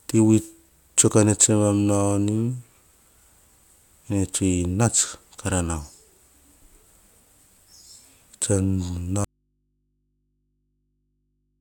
tivui tsoe keane tsema nao ni, kene tsoe nats kara nao, tsa nao,